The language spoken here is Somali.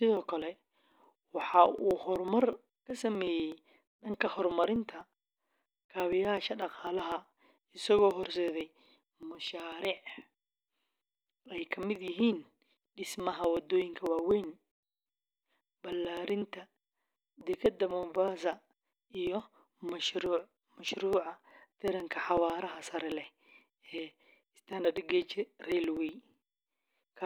Sidoo kale, Raila Odinga waxa uu horumar ka sameeyey dhanka horumarinta kaabeyaasha dhaqaalaha, isagoo horseeday mashaariic ay ka mid yihiin dhismaha waddooyin waaweyn, balaadhinta dekedda Mombasa, iyo mashruuca tareenka xawaaraha sare leh ee Standard Gauge Railway, kaas